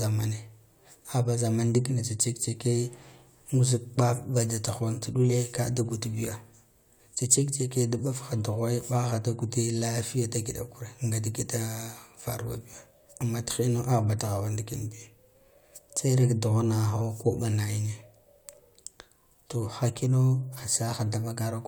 zamane ahba zaman ndikina tsa checkecke nusa ɓaf ɓa da ha ta ɗule kada gud biya tsa check checke checke da ɓaf duhwe ɓaha da guda lafiya da giɗa kure nga diga da faruwa biya amma thinna ahba dahawa ndik yan biyo tseraka duhwa naho koɓa nahine to hakino saha da vakara